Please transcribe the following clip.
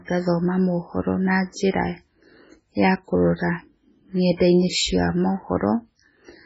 gathoma mohoro na njĩra ya kũrora nenda inĩ cia mohoro